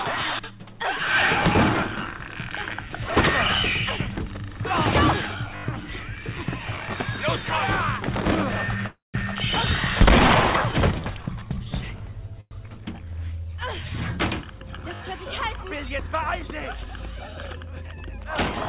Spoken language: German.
Los, komm! Scheiße. Das wird nicht halten! Bill, jetzt beeil dich!